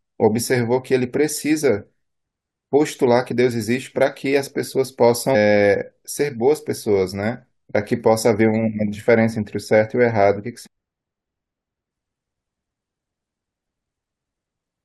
observou que ele precisa postular que Deus existe para que as pessoas possam é, ser boas pessoas, né? Para que possa haver um- uma diferença entre o certo e o errado. O que que você